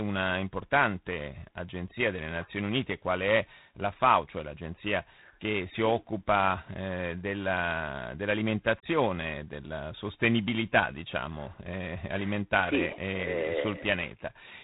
una importante agenzia delle Nazioni Unite, quale è la FAO, cioè l'agenzia che si occupa eh, della, dell'alimentazione, della sostenibilità diciamo, eh, alimentare eh, sul pianeta.